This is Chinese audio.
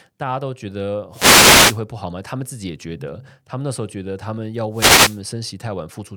大家都觉得会经济会不好嘛，他们自己也觉得，他们那时候觉得他们要为他们升息太晚付出